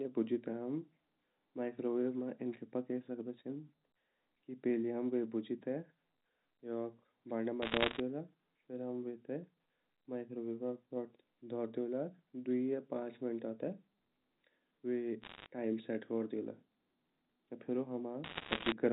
या भुज्जी ते हम माइक्रोवेव मा इनके पके सकदा छिन पहली हम वे भुज्जी ते योक भन्दा मा धौर दयोला फिर हम वेते माइक्रोवेवा प्योट धौर दयोला, द्वी या पांच मिनट तक वेगु टाइम सेट कोर दयोला अर फिर हमा सब्जी